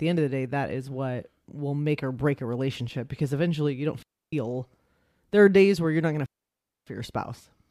the end of the day that is what will make or break a relationship because eventually you don't feel there are days where you're not going to for your spouse